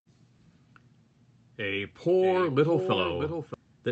A poor little fellow that